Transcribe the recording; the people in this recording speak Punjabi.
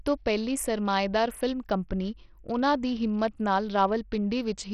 ਤੋਂ ਪਹਿਲੀ ਸਰਮਾਏਦਾਰ ਫ਼ਿਲਮ ਕੰਪਨੀ ਉਹਨਾਂ ਦੀ ਹਿੰਮਤ ਨਾਲ ਰਾਵਲਪਿੰਡੀ ਵਿਚ ਹੀ